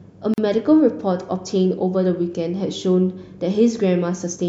a medical report obtained over the weekend had showed that his grandmother sustained